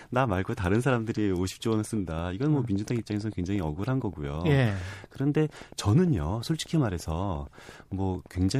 나 말고 다른 사람들이 50조 원을 쓴다. 이건 뭐 음. 민주당 입장에서는 굉장히 억울한 거고요. 예. 그런데 저는요, 솔직히 말해서 뭐 굉장히